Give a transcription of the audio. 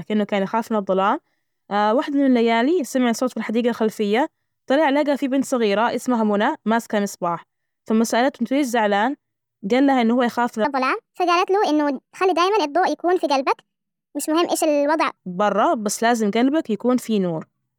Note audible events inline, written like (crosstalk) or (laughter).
لكنه كان يخاف من الظلام. (hesitation) وحدة من الليالي سمع صوت بالحديجة الخلفية. طلع لجى في بنت صغيرة إسمها منى. ماسكة مصباح، فلما سألته أنت ليش زعلان؟ جال لها إنه هو يخاف للظلام، فجالت له إنه خلي دائما الضوء يكون في قلبك مش مهم إيش الوضع برا، بس لازم جلبك يكون فيه